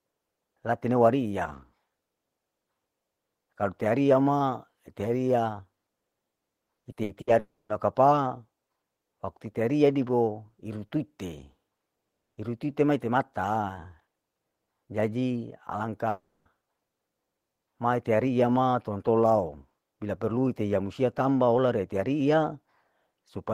latene wariya, kalau te ariya ma, teariya ite arti ite etiarsi nakapa, waktu ite ariya dibo irutuite, irutuite ma ite mata, jadi alangka mai teariyama tolan tolao, bila perlu ite hiya musia tamba hola re teariya, supaya